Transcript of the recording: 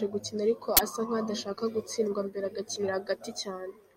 gukina ariko asa nk’adashaka gutsindwa mbere agakinira hagati cyane.